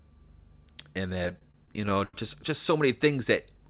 and that you know just just so many things that